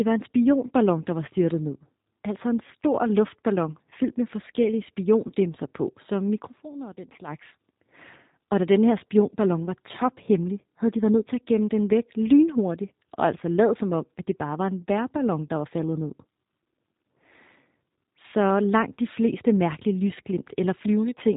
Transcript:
var en spionballon, der var styrtet ned. Altså en stor luftballon fyldt med forskellige spiondæmser på, som mikrofoner og den slags. Og da den her spionballon var tophemmelig, havde de været nødt til at gemme den væk lynhurtigt, og altså lad som om, at det bare var en værballon, der var faldet ned. Så langt de fleste mærkelige lysglimt eller flyvende ting,